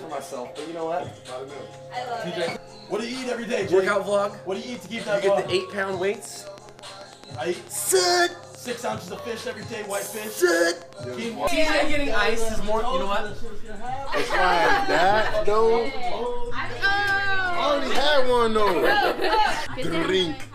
for myself, but you know what? I love it. What do you eat every day, Jake? Workout vlog. What do you eat to keep that You get vlog? the eight pound weights. I eat six, six ounces of fish every day, white fish. TJ getting ice is more, you know what? It's fine. That, though. Oh! I already had one, though. Drink.